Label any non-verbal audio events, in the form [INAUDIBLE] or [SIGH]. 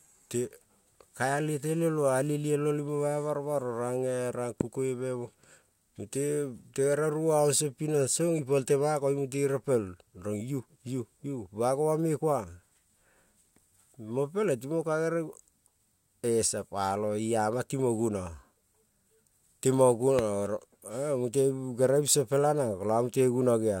ka al le te lielmo allielmo ling bai baro baro ta kukoi meng mute gerel rubuon song i poltema song ping geon rong [UNINTELLIGIBLE]